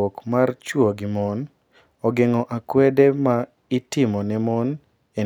mar chwo gi mon ogeng’o akwede ma itimo ne mon e